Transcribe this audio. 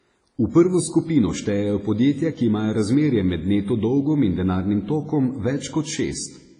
V prvo skupino štejejo podjetja, ki imajo razmerje med neto dolgom in denarnim tokom več kot šest.